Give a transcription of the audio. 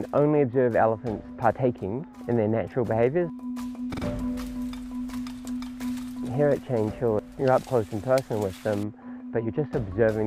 only observe elephants partaking in their natural behaviours. Here at ChangChill, you're up close and personal with them, but you're just observing